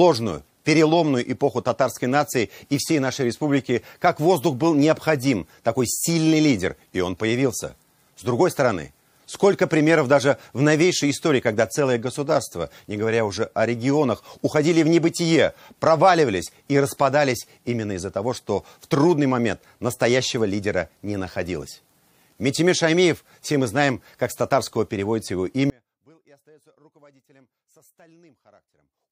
сложную, переломную эпоху татарской нации и всей нашей республики, как воздух был необходим такой сильный лидер, и он появился. С другой стороны, Сколько примеров даже в новейшей истории, когда целые государства, не говоря уже о регионах, уходили в небытие, проваливались и распадались именно из-за того, что в трудный момент настоящего лидера не находилось. Митимир Шаймиев, все мы знаем, как с татарского переводится его имя, был и остается руководителем с остальным характером,